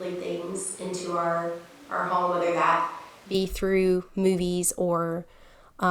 things into our our home, whether that be through movies or